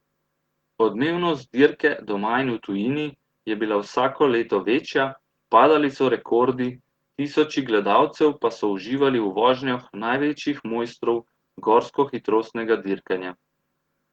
Odmevnost dirke doma in v tujini je bila vsako leto večja, padali so rekordi, tisoči gledalcev pa so uživali v vožnjah največjih mojstrov gorskohitrostnega dirkanja.